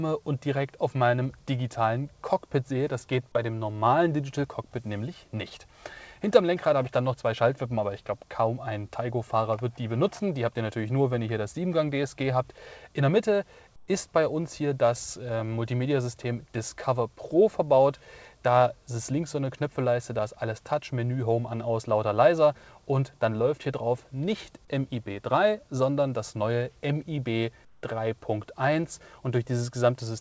und direkt auf meinem digitalen Cockpit sehe. Das geht bei dem normalen Digital Cockpit nämlich nicht. Hinterm Lenkrad habe ich dann noch zwei Schaltwippen, aber ich glaube kaum ein Taigo-Fahrer wird die benutzen. Die habt ihr natürlich nur, wenn ihr hier das 7-Gang-DSG habt. In der Mitte ist bei uns hier das äh, Multimedia-System Discover Pro verbaut. Da ist links so eine Knöpfeleiste, da ist alles Touch, Menü, Home, An, Aus, Lauter, Leiser und dann läuft hier drauf nicht MIB 3, sondern das neue MIB 3.1 und durch dieses gesamte